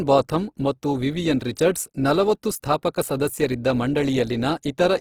Botham ಮತ್ತು Vivian Richards, ನಲವತ್ತು ಸ್ಥಾಪಕ ಸದಸ್ಯರಿದ್ದ ಮಂಡಳಿಯಲ್ಲಿನ ಇತರ